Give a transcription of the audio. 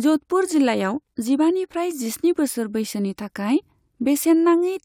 ज'धपुर जिल्लायाव जिबानिफ्राय जिस्नि बोसोर बैसोनि थाखाय बेसेन नाङि